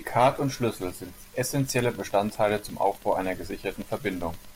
Zertifikat und Schlüssel sind essentielle Bestandteile zum Aufbau einer gesicherten Verbindung.